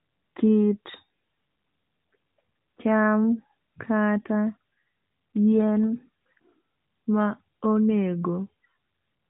kit cham kata yiem ma onego